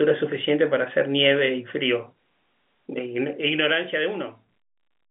suficiente para hacer nieve y frío. Ign- Ignorancia de uno.